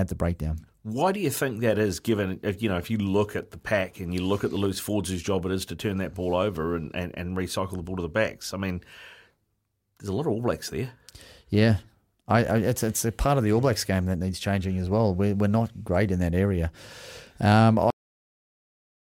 at the breakdown. Why do you think that is? Given if you know if you look at the pack and you look at the loose forwards whose job it is to turn that ball over and, and, and recycle the ball to the backs. I mean, there's a lot of All Blacks there. Yeah, I, I, it's it's a part of the All Blacks game that needs changing as well. We're we're not great in that area. Um, I